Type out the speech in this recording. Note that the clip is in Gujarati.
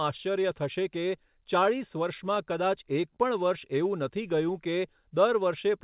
આશ્ચર્ય થશે કે, ચાલીસ વર્ષમાં કદાચ એક પણ વર્ષ એવું નથી ગયું કે દર વર્ષે